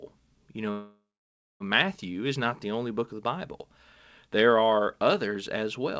You know, Matthew is not the only book of the Bible. There are others as well.